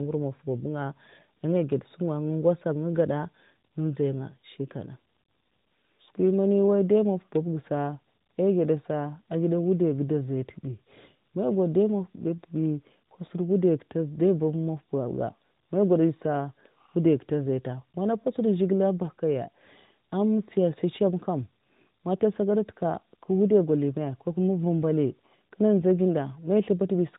nvuna vasa skwi. man èwai yè da dai mafa' èih gada kètsa èwaya wud ga tazhè ta bi mai ugwadè dai mafa sa mona mpètsuna nga gèd dèi mafa mai zlèmbad'